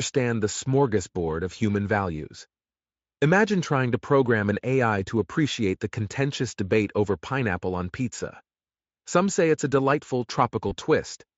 understand the smorgasbord of human values. Imagine trying to program an AI to appreciate the contentious debate over pineapple on pizza. Some say it's a delightful tropical twist.